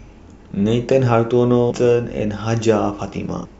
Nathan Hartono Chen and Hajjah Fatimah